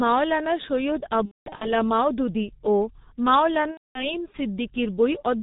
মওলানা সৈয়দ আবুল আলা মওদূদী ও মওলানা সিদ্দিকীর বই